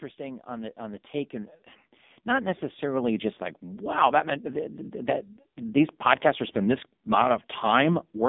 interesting on the on the take and not necessarily just like wow that meant that, that these podcasters spend this amount of time